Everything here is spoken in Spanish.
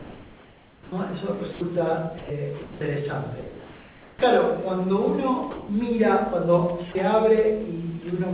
Eso resulta eh, interesante. Claro, cuando uno mira, cuando se abre y, uno